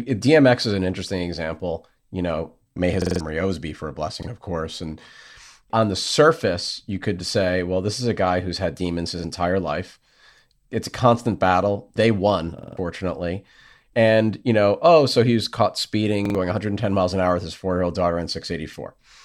DMX is an interesting example. You know, may his memory always be for a blessing, of course. And on the surface, you could say, well, this is a guy who's had demons his entire life. It's a constant battle. They won, unfortunately and you know, oh, so he was caught speeding, going 110 miles an hour with his four-year-old daughter in 684.